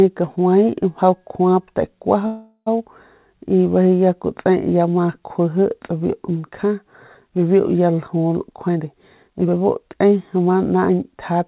luee kajuay y mjau kjuap te kuaju y bijiy ya kutse ma kjujits biu nkja bibiu ya ljul kjuende y bijiy te kun pap